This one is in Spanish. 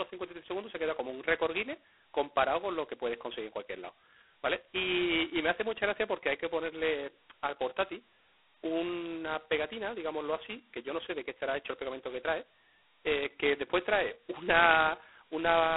los 53 segundos se queda como un récord Guinness comparado con lo que puedes conseguir en cualquier lado. ¿Vale? Y, me hace mucha gracia porque hay que ponerle al portátil una pegatina, digámoslo así, que yo no sé de qué estará hecho el pegamento que trae, que después trae una, una